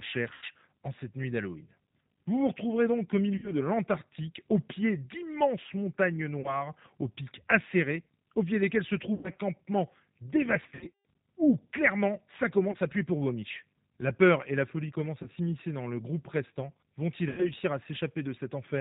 cherche en cette nuit d'Halloween vous vous retrouverez donc au milieu de l'Antarctique, au pied Montagne montagnes noires aux pics acérés, au pied desquels se trouve campement dévasté où clairement ça commence à puer pour miches. La peur et la folie commencent s'immiscer dans le groupe restant. Vont-ils réussir à s'échapper de cet enfer